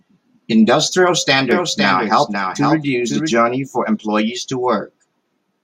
Industrial standards now help to reduce the journey for employees to work.